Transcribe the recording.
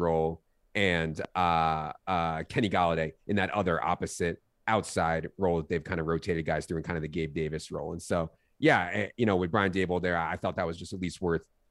role, and uh, uh, Kenny Golladay in that other opposite outside role that they've kind of rotated guys through and kind of the Gabe Davis role. And so, yeah, eh, you know, with Brian Daboll there, I thought that was just at least worth